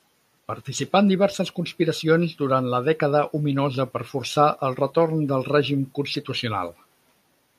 Participà en diverses conspiracions durant la Dècada Ominosa per forçar el retorn del règim constitucional.